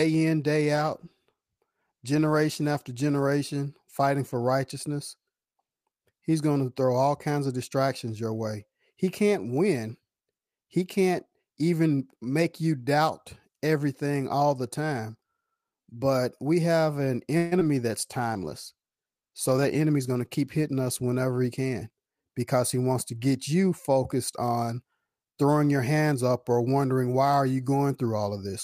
day in, day out, generation after generation, fighting for righteousness, He's going to throw all kinds of distractions your way. He can't win. He can't even make you doubt everything all the time. But we have an enemy that's timeless. So that enemy is going to keep hitting us whenever he can because he wants to get you focused on throwing your hands up or wondering why are you going through all of this?